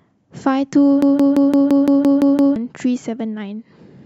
five two one three seven nine